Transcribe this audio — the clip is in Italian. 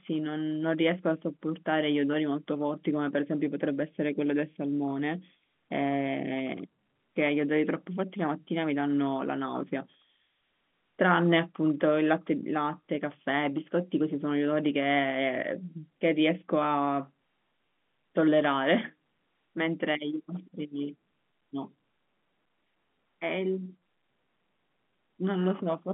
sì, non, non riesco a sopportare gli odori molto forti, come per esempio potrebbe essere quello del salmone, eh, che gli odori troppo forti la mattina mi danno la nausea. Tranne appunto il latte, latte, caffè, biscotti, questi sono gli odori che, che riesco a tollerare, mentre gli altri no. E il- non lo so,